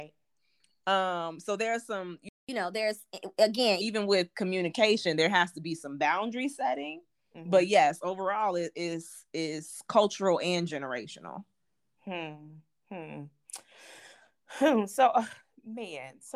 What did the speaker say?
Um, so there's some, you know, there's again, even with communication, there has to be some boundary setting. Mm-hmm. But yes, overall it is is cultural and generational. Hmm. Hmm. Hmm. So uh, man, so